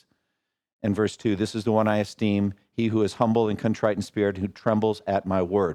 and verse 2 This is the one I esteem, he who is humble and contrite in spirit, who trembles at my word.